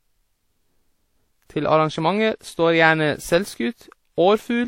Til arrangementer står gjerne selvskutt orrfugl,